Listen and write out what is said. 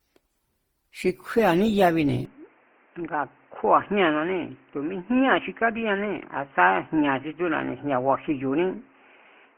xi kjúée̱a níyabine̱ ngaa̱ kjóa̱ jñáa̱nanée̱ tu̱ mi jñáa̱ xi kábíeñanée̱, a sa jña̱ xi tsúra̱ mi̱e̱ jña̱ guajiyo̱ní,